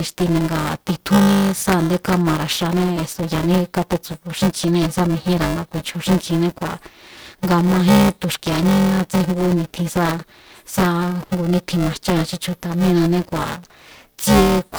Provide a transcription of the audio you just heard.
ni̱xtine̱ ngaa̱ titjúnní sá a̱ndé kamara̱ xané eso̱ ya̱ní kátétsu̱bo̱o̱ xínkjinée̱ sá mijíénra̱ nga ku̱i̱nchjo̱o̱ xínkjinné kua̱ nga majín tu̱xtki̱e̱a ñáñá tsé ngujín ni̱tjin sá sá ngu nítjin majcháa xí chju̱ta̱ mínane kua̱ tsíé